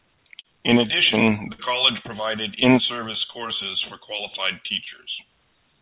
In addition the college provided in-service courses for qualified teachers.